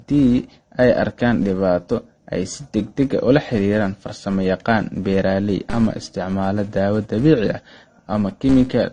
haddii ay arkaan dhibaato, ay si degdeg ah ula xiriiraan farsamayaqaan beeraleyda ama isticmaalaan dawo dabiici ah ama kiimiko